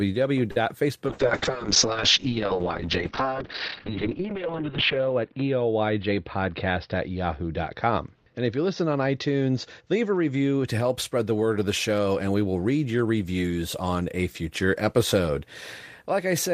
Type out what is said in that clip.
www.facebook.com slash ELYJ pod. And you can email into the show at ELYJ podcast at yahoo.com. And if you listen on iTunes, leave a review to help spread the word of the show, and we will read your reviews on a future episode. Like I